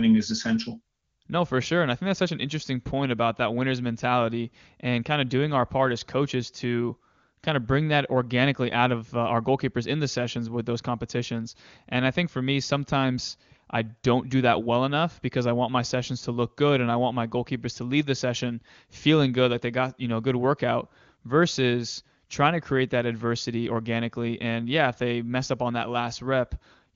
is essential no, for sure. And I think that's such an interesting point about that winner's mentality and kind of doing our part as coaches to kind of bring that organically out of uh, our goalkeepers in the sessions with those competitions. And I think for me, sometimes I don't do that well enough because I want my sessions to look good and I want my goalkeepers to leave the session feeling good that they got, you know, a good workout versus trying to create that adversity organically. And yeah, if they mess up on that last rep,